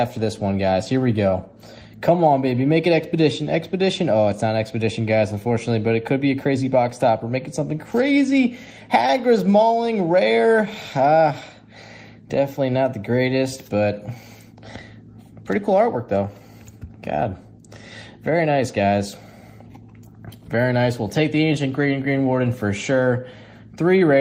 after this one, guys. Here we go. Come on, baby. Make it Expedition. Expedition. Oh, it's not Expedition, guys, unfortunately, but it could be a crazy box topper. Make it something crazy. Hagra's Mauling. Rare. Uh, definitely not the greatest, but pretty cool artwork, though. God. Very nice, guys. Very nice. We'll take the Ancient Green Green Warden for sure. Three